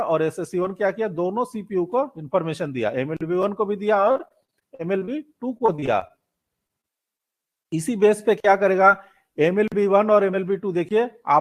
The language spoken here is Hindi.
और एस एस सी वन क्या किया दोनों सीपीयू को इंफॉर्मेशन दिया एमएलबी वन को भी दिया और एमएलबी टू को दिया इसी बेस पे क्या करेगा एमएलबी वन और एमएलबी टू देखिए